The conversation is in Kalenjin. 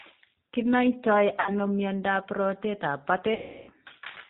Kinaitoi ano miondap rotet ap patet